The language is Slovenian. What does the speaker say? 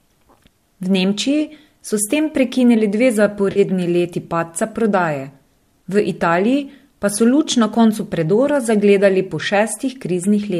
V Nemčiji so s tem prekinili dve zaporedni leti padca prodaje, v Italiji pa so luč na koncu predora zagledali po šestih kriznih